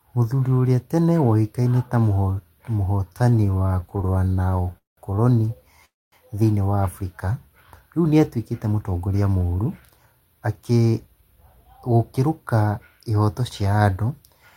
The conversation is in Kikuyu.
Mũthuri ũrĩa tene woĩkaine ta mũhotani wa kũrũa na ũkoroni thĩinĩ wa Afrika, rĩu nĩ atuĩkĩte mũtongoria mũũru, gũkĩruka ihooto cia andũ,